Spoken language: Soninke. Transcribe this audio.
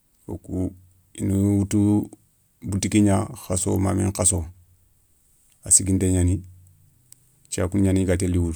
wo kou i na woutou boutiki gna khasso ma mé nkhasso a siguinté gnani thiakouni gnani i ga téli woutou